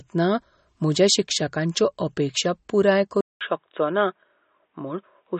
जातना म्हज्या शिक्षकांच्यो अपेक्षा पुराय करूंक शकचोना म्हूण